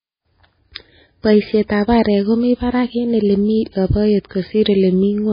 Boisietab aarek komi barak en elemi loboyet kosir ele mi ngwony